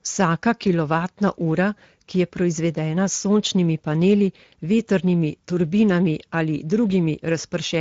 Vsaka kilovatna ura, ki je proizvedena s sončnimi paneli, vetrnimi turbinami ali drugimi razpršenimi